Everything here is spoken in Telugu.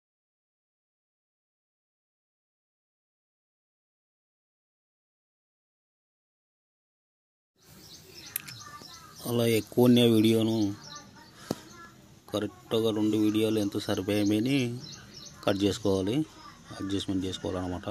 అలా ఎక్కువ వీడియోను కరెక్ట్గా రెండు వీడియోలు ఎంత సరిపోయామని కట్ చేసుకోవాలి అడ్జస్ట్మెంట్ చేసుకోవాలన్నమాట